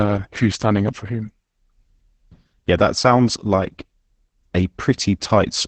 uh, who's standing up for whom. Yeah, that sounds like a pretty tight